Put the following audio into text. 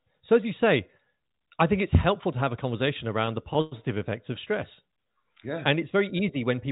So, as you say, I think it's helpful to have a conversation around the positive effects of stress. Yeah. And it's very easy when people